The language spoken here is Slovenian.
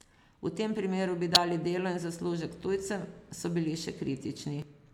V tem primeru bi dali delo in zaslužek tujcem, so bili še kritični.